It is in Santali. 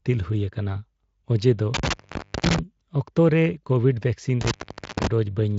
ᱵᱟᱹᱛᱤᱞ ᱦᱩᱭ ᱟᱠᱟᱱᱟ ᱚᱡᱮ ᱫᱚ ᱚᱠᱛᱚ ᱨᱮ ᱠᱳᱵᱷᱤᱰ ᱵᱷᱮᱠᱥᱤᱱ ᱰᱳᱡ ᱵᱟᱹᱧ